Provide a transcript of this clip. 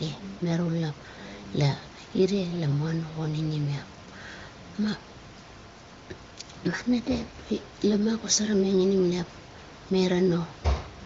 akemerulam, eria la muano ninimiap. manigat isik lame miara na